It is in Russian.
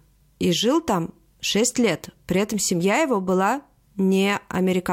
и жил там 6 лет. При этом семья его была не американская